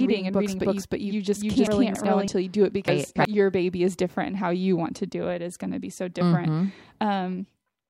reading and reading books but you you just can't really know until you do it because right. your baby is different and how you want to do it is going to be so different mm-hmm. um